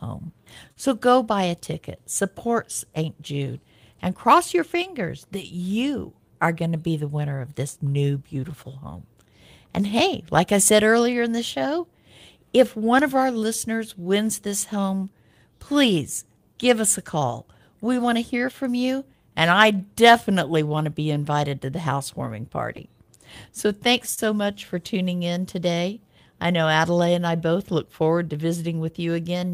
home. So go buy a ticket, support St. Jude, and cross your fingers that you are going to be the winner of this new beautiful home. And hey, like I said earlier in the show, if one of our listeners wins this home, please give us a call. We want to hear from you, and I definitely want to be invited to the housewarming party. So thanks so much for tuning in today. I know Adelaide and I both look forward to visiting with you again